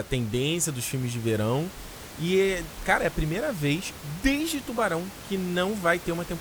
tendência dos filmes de verão. E, é, cara, é a primeira vez desde Tubarão que não vai ter uma